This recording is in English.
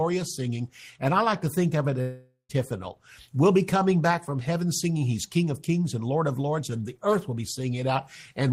glorious singing. And I like to think of it antiphonal. We'll be coming back from heaven singing, He's King of Kings and Lord of Lords, and the earth will be singing it out. And